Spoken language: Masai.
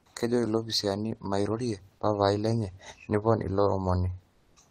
Kejo ilopisaani mairoririe papai lenye, nepon ilo omoni.